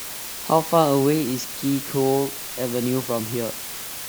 how far away is Kee Choe Avenue from here